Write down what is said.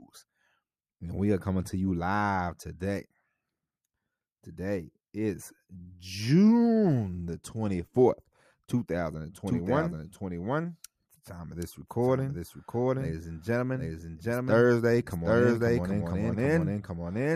And we are coming to you live today. Today, is June the 24th, 2021. It's the time of this recording. Ladies and gentlemen, it is Thursday. Come on in, come on in, come on in.